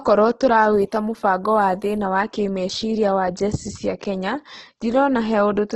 Onokorwo tũrawĩta mũbango wa thĩna wa kĩmeciria wa jeci cia Kenya, ndĩrona he ũndũ